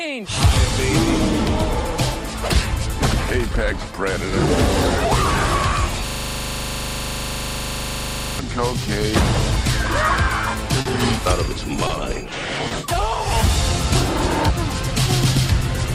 Apex predator. cocaine. Out of its mind.